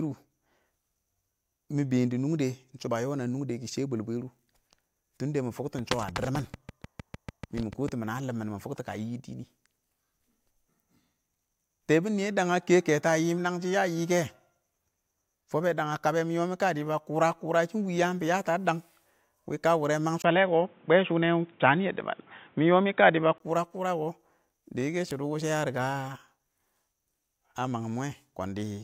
mɪn bɛɛn dɪ nʊngdɛ shɔ bə yɔn ə nʊng dɛ kɪ shɛ bwɛl bwɛru, tʊndə mʊ fʊktɔ shɔ ə dɪrr mɪn, mɪmɪ kɔtʊ mɪnə ə lɪmb mɪn mɔ ɪng mə yɪyɪ dɪn wɪɪ tɛɛbʊn nɪyɛ dəən ə kɛ kɛtɔn kəən yɪ nəngshɪ yə yɪ kɛ fɔbɛ dəng ə kəbɛ mɪ yɔ mɪ kə dɪ bə kʊrə-kʊrə kɪn ɪng wɪ ɪng yəə bɪ yəttə ə dəng, wɪɪ kə wʊrɛ məng shwəlɛ kɔ, bwɛn shʊ wɛ shənɪ mɪ yɔ mɪ kədɪ bə kʊrə-kʊrə kɔ, də yɪkɛ shɪdɔ wʊshɛ ə rɪgə ə ə məng ɪng wɛ kɔn dɪ.